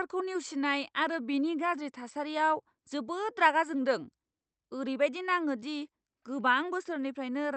फोथारखौ नेवसिनाय आरो बेनि गाज्रि थासारियाव जोबोद रागा जोंदों! ओरैबायदि नाङो दि गोबां बोसोरनिफ्रायनो